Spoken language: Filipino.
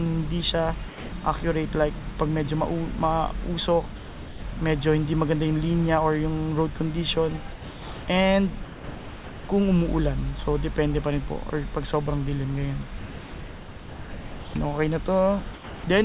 hindi siya accurate like pag medyo mau- mausok medyo hindi maganda yung linya or yung road condition and kung umuulan so depende pa rin po or pag sobrang dilim ngayon okay na to then